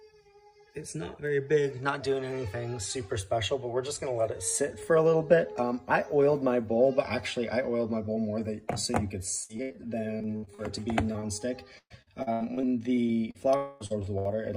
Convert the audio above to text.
it's not very big, not doing anything super special, but we're just gonna let it sit for a little bit. Um, I oiled my bowl, but actually I oiled my bowl more that, so you could see it than for it to be non-stick um, when the flour absorbs the water, it'll